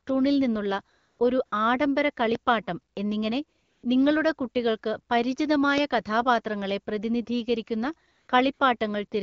കാർട്ടൂണിൽ നിന്നുള്ള ഒരു ആഡംബര കളിപ്പാട്ടം എന്നിങ്ങനെ നിങ്ങളുടെ കുട്ടികൾക്ക് പരിചിതമായ കഥാപാത്രങ്ങളെ പ്രതിനിധീകരിക്കുന്ന കളിപ്പാട്ടങ്ങൾ